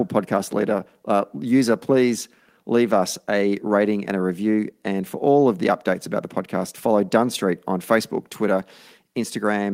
Podcast leader, uh, user, please leave us a rating and a review. And for all of the updates about the podcast, follow Dunn Street on Facebook, Twitter, Instagram,